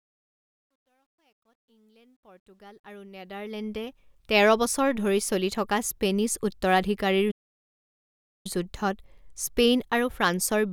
সোতৰশ একত England, Portugal আৰু নেডাৰলেণ্ডে তেৰ বছৰ ধৰি চলি থকা স্পেনিছ উত্তৰাধিকাৰীৰ যুদ্ধত স্পেইন আৰু ফ্ৰান্সৰ